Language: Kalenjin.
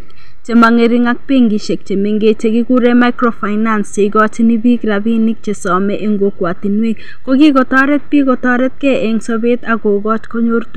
chemang'ering ak bengishek chemengech chekikure microfinance cheikochini biik ropinik chesomei eng' kokwotinwek ko kikotoret biik kotoretkei eng' sobet akokoch konyor